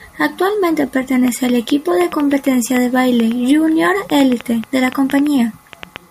Actualmente pertenece al equipo de competencia de baile "Junior Elite" de la compañía.